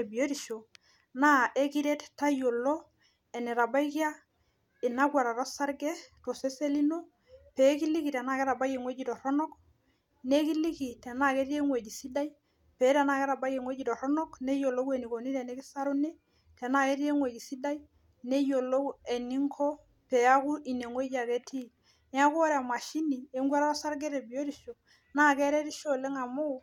temashini naa ekiret tayiolo enetabaikia ina kwatata orsarge tosesen lino tenaa ketabayie ewueji toronok neekili tenaa ketii euweji sidai pee tenaa ketabayie euweji toronok nikiliki tenaa ketabayie ewueji sidai neyiolou eninko tenaa inewueji ake etii neeku ore emashini orsarge tebiosho naa keretisho oleng amu